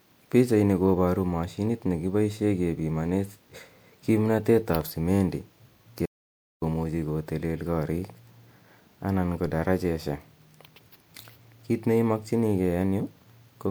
Pichani koparu mashinit ne kipoishe kepimane kimnatet ap simendi kero komuchi kotelel korik anan ko darajoshek. Kit ne imakchinigei eng' yu ,ko